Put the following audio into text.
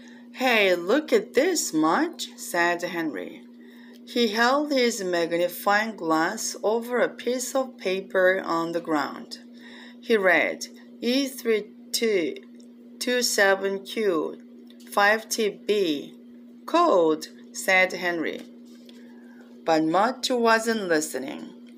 Hey, look at this, Mudge, said Henry. He held his magnifying glass over a piece of paper on the ground. He read E3227Q5TB. Code, said Henry. But Mudge wasn't listening.